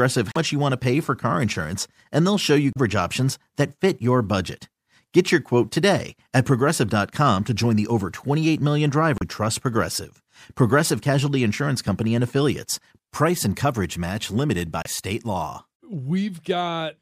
Progressive much you want to pay for car insurance, and they'll show you coverage options that fit your budget. Get your quote today at progressive.com to join the over 28 million drivers who trust Progressive. Progressive Casualty Insurance Company and Affiliates. Price and coverage match limited by state law. We've got